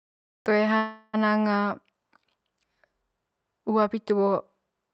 toe hanang uap hitu bo